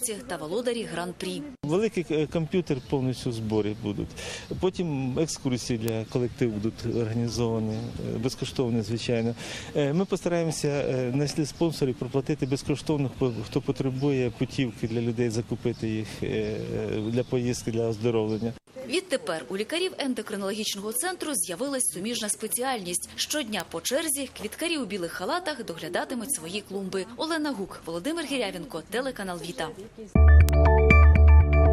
та володарі гран-прі. Великий е, комп'ютер повністю в зборі будуть. Потім екскурсії для колективу будуть організовані е, безкоштовні. звичайно. Е, ми постараємося на слід спонсорів проплатити безкоштовно, хто потребує путівки для людей, закупити їх для поїздки для оздоровлення. Відтепер у лікарів ендокринологічного центру з'явилась суміжна спеціальність. Щодня по черзі квіткарі у білих халатах доглядатимуть свої клумби. Олена Гук, Володимир Гірявенко, телеканал Віта.